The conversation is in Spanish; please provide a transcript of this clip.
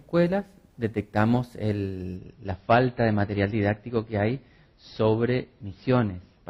escuelas, detectamos la falta de material didáctico que hay sobre misiones,